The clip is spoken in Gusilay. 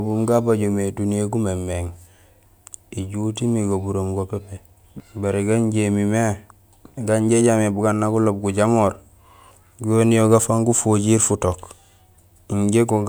Gulobum gabajomé duniyee gumémééŋ; ijut imi go burongo pépé baré ganjé imimé ganja ijaam mé bugaan nak guloob gujamoor goniyee gafang gufojiir futook injé go